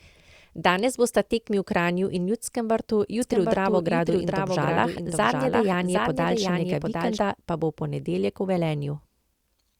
Danes bosta tekmi v Kranju in Ljudskem vrtu, jutri v Dravogradu in Domžalah, zadnje dejanje podaljšanega vikenda pa bo v ponedeljek v Velenju.